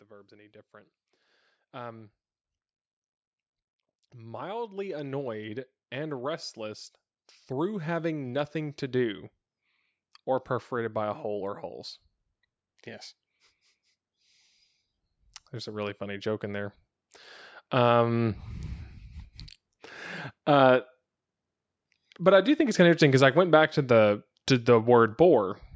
the verb's any different. Um, mildly annoyed and restless through having nothing to do, or perforated by a hole or holes. Yes. There's a really funny joke in there. Um, uh, but I do think it's kind of interesting because I went back to the to the word bore,